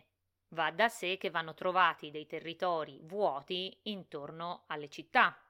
Va da sé che vanno trovati dei territori vuoti intorno alle città